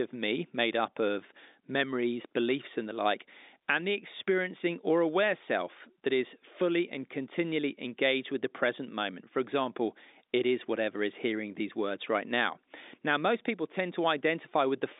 of me, made up of memories, beliefs, and the like and the experiencing or aware self that is fully and continually engaged with the present moment. For example, it is whatever is hearing these words right now. Now, most people tend to identify with the